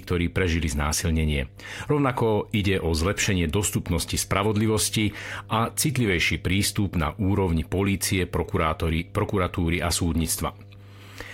ktorí prežili znásilnenie. Rovnako ide o zlepšenie dostupnosti spravodlivosti a citlivejší prístup na úrovni polície pro prokuratúry a súdnictva.